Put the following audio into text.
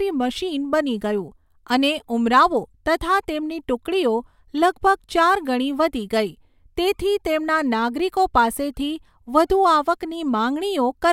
machine બની ગયું અને ઉમરાવો તથા તેમની ટુકડીઓ લગભગ ચાર ગણી વધી ગઈ, તેથી તેમના નાગરિકો પાસેથી વધુ આવકની માંગણીઓ